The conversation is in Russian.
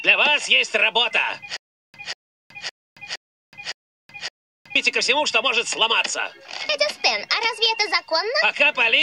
для вас есть работа. Прилепите ко всему, что может сломаться. Дядя Стэн, а разве это законно? Пока полиции